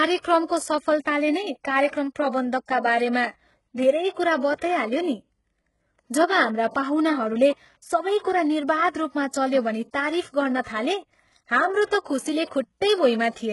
कार्यक्रमको सफलताले नै कार्यक्रम प्रबन्धकका बारेमा धेरै कुरा बताइहाल्यो नि। जब हाम्रा पाहुनाहरूले सबै कुरा निर्बाध रूपमा चल्यो भनी तारिफ गर्न थाले, हाम्रो त खुसीले खुट्टै भुइँमा